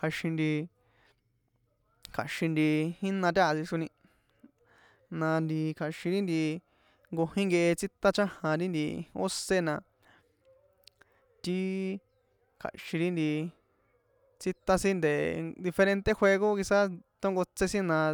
kja̱xin nti kj- a̱xin nti jína taha tsixroni na nti kja̱xin ri nti jnkojín nkehe tsítan chajan ri ósé na ti kja̱xin ri nti tsítan sin de diferente juego quizá tónkotsé sin na